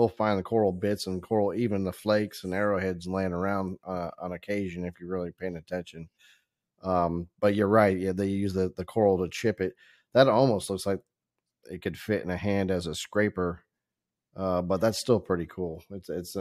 we'll find the coral bits and coral, even the flakes and arrowheads laying around uh, on occasion if you're really paying attention. Um, but you're right. Yeah, they use the, the coral to chip it. That almost looks like it could fit in a hand as a scraper. Uh, but that's still pretty cool. It's it's uh,